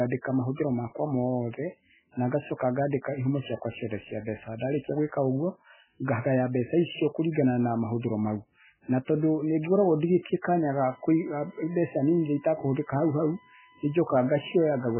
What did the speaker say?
ngaandĩka mahũthĩro makwa mothe, na ngacoka ngaandĩka ihumo ciakwa ciothe cia mbeca. Ndarĩkia gwĩka ũguo, ngagaya mbeca icio kũringana na mahũthĩro mau. Na tondũ nĩngĩkoragwo ndĩgĩtie kanya ka, ga kũiga mbeca nini iria itakũhũthĩka hau hau, nĩ njũkaga ngacioya ngagũra